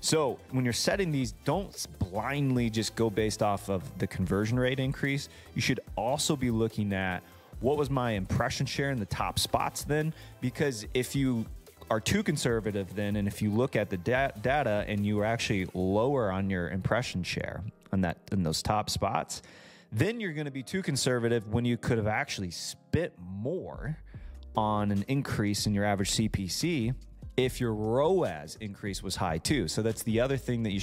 So when you're setting these, don't blindly just go based off of the conversion rate increase. You should also be looking at what was my impression share in the top spots then? Because if you are too conservative then, and if you look at the da data and you are actually lower on your impression share, in that in those top spots, then you're going to be too conservative when you could have actually spit more on an increase in your average CPC if your ROAS increase was high too. So that's the other thing that you